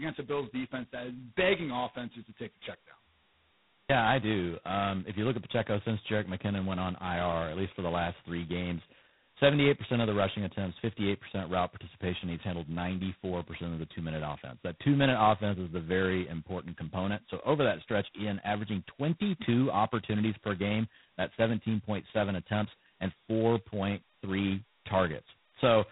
against the Bills defense that is begging offenses to take the check down? Yeah, I do. Um, if you look at Pacheco, since Jerick McKinnon went on IR, at least for the last three games, 78% of the rushing attempts, 58% route participation. He's handled 94% of the two minute offense. That two minute offense is the very important component. So, over that stretch, Ian averaging 22 opportunities per game, that 17.7 attempts and 4.3 targets. So